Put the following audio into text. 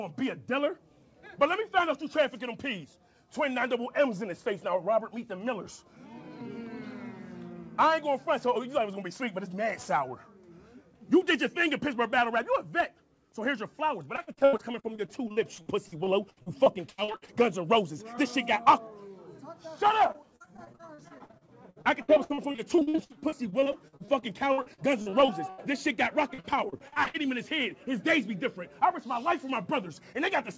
gonna be a dealer. But let me find out you trafficking them peas. 29 double M's in his face now, Robert, meet the Millers. I ain't going to front, so you thought it was going to be sweet, but it's mad sour. You did your thing in Pittsburgh battle rap. You're a vet. So here's your flowers, but I can tell what's coming from your two lips, you pussy willow, you fucking coward, Guns and Roses. Bro. This shit got up. Shut up! I can tell what's coming from your two lips, you pussy willow, you fucking coward, Guns and Roses. This shit got rocket power. I hit him in his head. His days be different. I risk my life for my brothers, and they got the